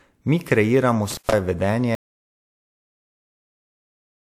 Mi kreiramo vedenje,